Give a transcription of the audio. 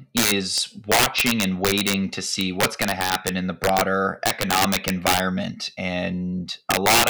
is watching and waiting to see what's going to happen in the broader economic environment. And a lot